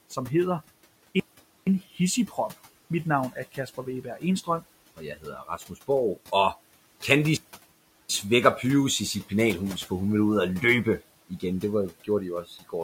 som hedder En hissiprop. Mit navn er Kasper Weber Enstrøm. Og jeg hedder Rasmus Borg, og Candice vækker Pyus i sit penalhus, for hun vil ud og løbe igen. Det var, gjorde de jo også i